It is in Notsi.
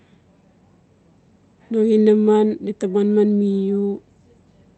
no inaman di ta manman mi u